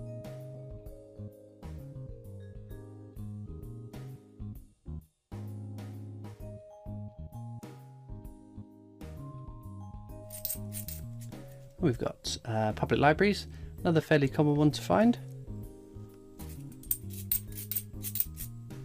We've got uh, public libraries, another fairly common one to find.